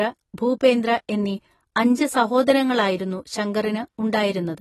ഭൂപേന്ദ്ര എന്നീ അഞ്ച് സഹോദരങ്ങളായിരുന്നു ശങ്കറിന് ഉണ്ടായിരുന്നത്.